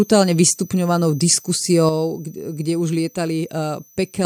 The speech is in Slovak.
brutálne vystupňovanou diskusiou, kde, kde už lietali uh,